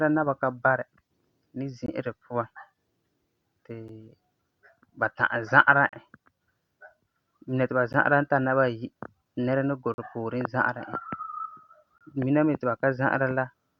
naba n ka barɛ ni zi'a di puan ti ba ta'am za'ara e. Mina ti ba za'ara la tari naba ayi ti nɛra ni gurɛ pooren za'ara e. Mina me ti ba ka za'ara la